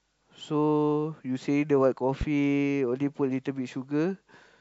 so you saying the white coffee only put little bit sugar